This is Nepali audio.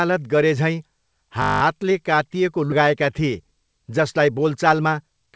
वकालत गरेझैँ हातले कातिएको लगाएका थिए जसलाई बोलचालमा